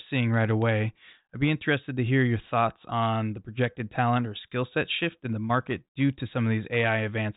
seeing right away. I'd be interested to hear your thoughts on the projected talent or skill set shift in the market due to some of these AI advancements,